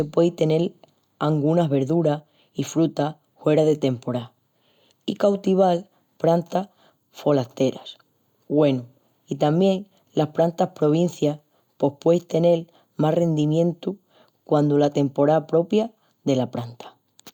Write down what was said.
puei tenel angunas verduras i frutas huera de temporá i cautival prantas folasteras. Güenu, i tamién las prantas provincias pos pueis tenel más rendimientu quandu la temporá propia dela pranta.